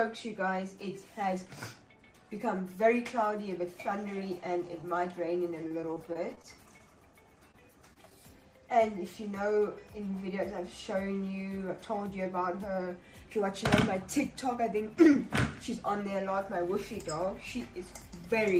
to you guys. It has become very cloudy, a bit thundery, and it might rain in a little bit. And if you know, in videos I've shown you, I've told you about her. If you're watching on my TikTok, I think she's on there a lot, my woofy dog. She is very,